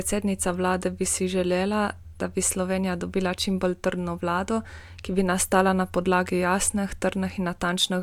predsednica vlade bi si želela, da bi Slovenija dobila čimbolj trdno vlado, ki bi nastala na podlagi jasnih, trdnih in natančnih